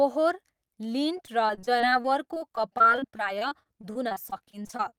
फोहोर, लिन्ट, र जनावरको कपाल प्रायः धुन सकिन्छ,